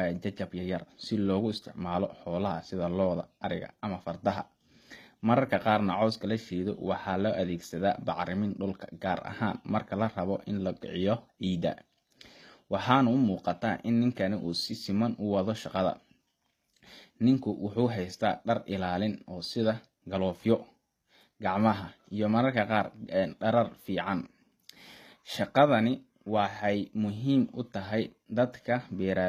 jajab yar yar, si loogu isticmaalo xoolaha sida lo’da, ariga ama fardaha. Mararka qaarna cawska la shiidayo waxaa loo adeegsadaa bacrinta dhulka, gaar ahaan marka la rabo in lagu kiciyo ciidda. Waxaa muuqata in shaqadan si ammaan ah loo wado. Ninku wuxuu haystaa dhar ilaalin ah sida galoofyada gacmaha iyo mararka qaar muraayad indhaha ah, si uu uga badbaado waxyeelo ka dhalan karta mishiinka ama qashinka ka duula. Shaqadan waxa ay muhiim u tahay dadka